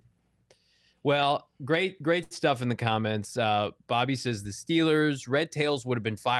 Well, great, great stuff in the comments. Uh, Bobby says the Steelers, Red Tails would have been fire.